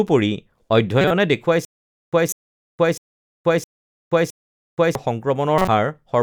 তদুপৰি, অধ্যয়নে দেখুৱাইছে সংক্ৰমণৰ হাৰ